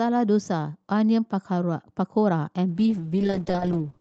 Masala Dosa Onion Pakora and Beef Vindaloo